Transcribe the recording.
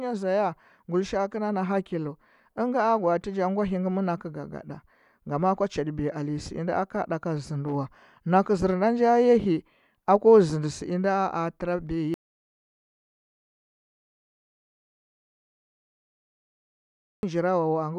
zaya ngulisha’a kɚnda na hakilu ɚngɚ a gwaatɚ ja ngwahinga mɚnakɚ gagaɗangama kwa chaɗobiye alenya sɚinda aka ɗaka zɚndɚ war nakɚ zɚr nda nja yahi ako zɚndɚ sɚinda a trabiya kɚr